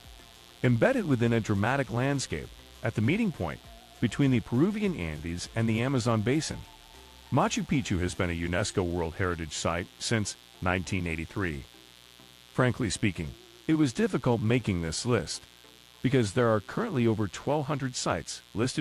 Embedded within a dramatic landscape, at the meeting point between the Peruvian Andes and the Amazon basin, Machu Picchu has been a UNESCO World Heritage Site since 1983. Frankly speaking, it was difficult making this list because there are currently over 1,200 sites listed